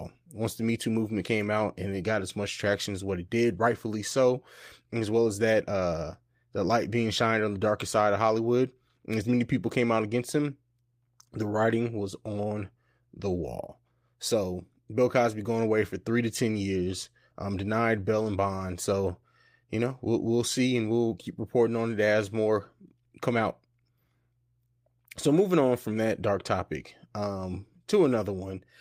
once the Me Too movement came out and it got as much traction as what it did, rightfully so, as well as that uh, the light being shined on the darker side of Hollywood, and as many people came out against him, the writing was on the wall. So Bill Cosby going away for three to ten years, um, denied bail and bond. So you know we'll, we'll see and we'll keep reporting on it as more come out. So moving on from that dark topic, um, to another one,